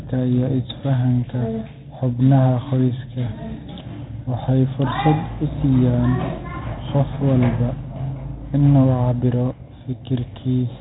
iyo isfahanka xubnaha qoyska. Waxay fursad u siiyaan qof walba in uu cabiro fikirkiisa,